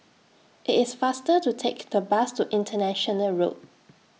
IT IS faster to Take The Bus to International Road